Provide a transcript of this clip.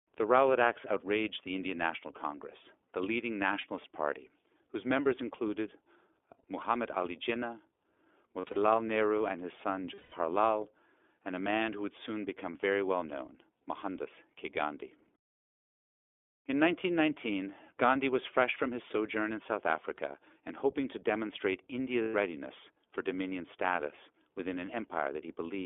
The Rowlatt Acts outraged the Indian National Congress, the leading nationalist party, whose members included uh, Muhammad Ali Jinnah, Motilal Nehru and his son Jawaharlal, and a man who would soon become very well known, Mohandas K. Gandhi. In 1919, Gandhi was fresh from his sojourn in South Africa and hoping to demonstrate India's readiness for dominion status within an empire that he believed